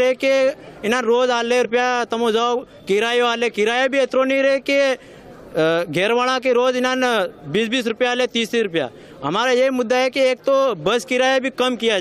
रहे कि इना रोज आले रुपया तमो जाओ किरायो आले किराया भी एतरो नहीं रहे कि घेरवाड़ा के रोज़ इन्होंने बीस बीस रुपया ले तीस तीस रुपया हमारा ये मुद्दा है कि एक तो बस किराया भी कम किया